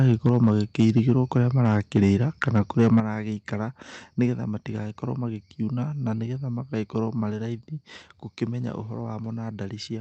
magagĩkorwo magĩkĩirigĩrwo kũrĩa marakĩrĩra kana kũrĩa maragĩikara nĩgetha matigagĩkorwo magĩkiuna na nĩ getha magagĩkorwo marĩ raithi gũkĩmenya ũhoro wamo na ndari